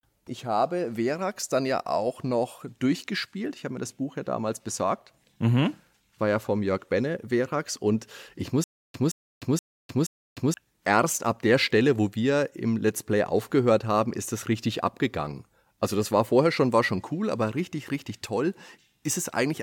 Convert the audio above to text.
Ich habe Verax dann ja auch noch durchgespielt. Ich habe mir das Buch ja damals besorgt. Mhm. War ja vom Jörg Benne, Verax. Und ich muss erst ab der Stelle, wo wir im Let's Play aufgehört haben, ist das richtig abgegangen. Also das war vorher schon, war schon cool, aber richtig, richtig toll ist es eigentlich